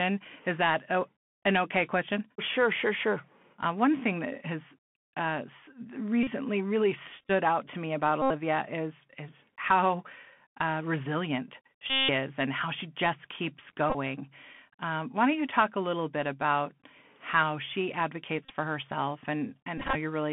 Is that a, an okay question? Sure, sure, sure. Uh, one thing that has uh, recently really stood out to me about Olivia is is how uh, resilient she is and how she just keeps going. Um, why don't you talk a little bit about how she advocates for herself and, and how your